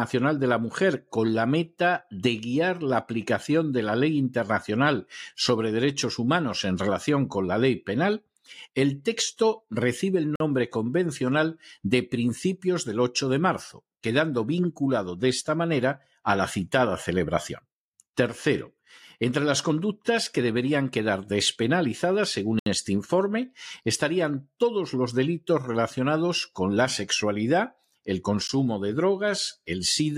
de la Mujer con la meta de guiar la aplicación de la ley internacional sobre derechos humanos en relación con la ley penal, el texto recibe el nombre convencional de Principios del 8 de marzo, quedando vinculado de esta manera a la citada celebración. Tercero, entre las conductas que deberían quedar despenalizadas, según este informe, estarían todos los delitos relacionados con la sexualidad, el consumo de drogas, el SIDA